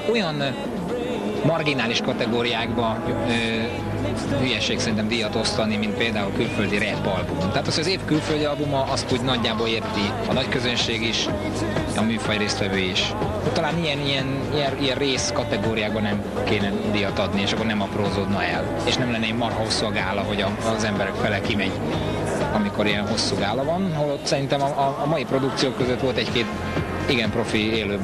olyan marginális kategóriákba ö, hülyeség szerintem díjat osztani, mint például külföldi rap album. Tehát az, az év külföldi albuma azt úgy nagyjából érti a nagy közönség is, a műfaj résztvevő is. Talán ilyen, ilyen, ilyen, ilyen rész kategóriákban nem kéne díjat adni, és akkor nem aprózódna el. És nem lenne egy marha hosszú gála, hogy a, az emberek fele kimegy amikor ilyen hosszú gála van, holott szerintem a, a mai produkciók között volt egy-két igen profi élő